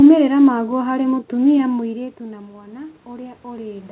maumĩrĩra maguo harĩ mũtumia mũritũ na mwana ũrĩa ũrĩ nda